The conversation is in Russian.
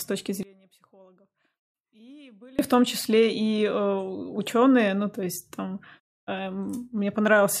с точки зрения психологов. И были в том числе и э, ученые, ну то есть там э, мне понравился